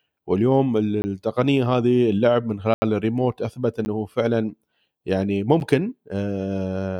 واليوم التقنيه هذه اللعب من خلال الريموت اثبت انه فعلا يعني ممكن آه،